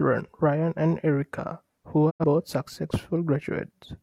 children, Ryan and Ericka who both successful graduates.